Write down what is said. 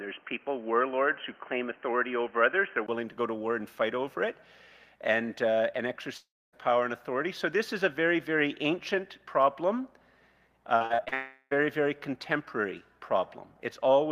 There's people, warlords, who claim authority over others. They're willing to go to war and fight over it and, uh, and exercise power and authority. So, this is a very, very ancient problem uh, and very, very contemporary problem. It's always